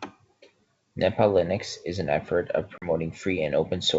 NepaLinux is an effort of promoting free and open-source